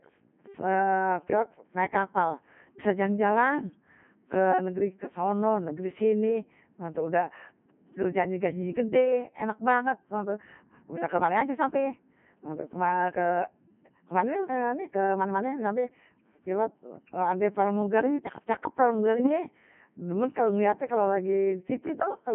pilot naik kapal, bisa jalan-jalan ke negri kesono, negri sini. Sudah kerjaannya gaji gede, enak banget. Bisa ke mana aja sampe, ke mana-mana ini sampe. Pilot, ade pramugarinye, cakep-cakep pramugarinye. Demen kalau ngeliatnya, kalau lagi tipi tuh,